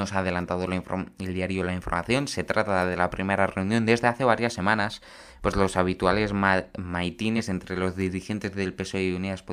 nos ha adelantado el diario La Información, se trata de la primera reunión desde hace varias semanas, pues los habituales maitines entre los dirigentes del PSOE y Unidas